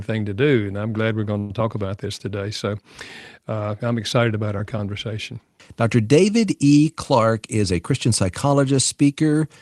thing to do, and I'm glad we're going to talk about this today. So uh, I'm excited about our conversation. Dr. David E. Clark is a Christian psychologist, speaker,